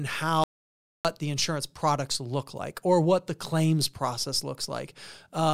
how what the insurance products look like or what the claims process looks like. Um,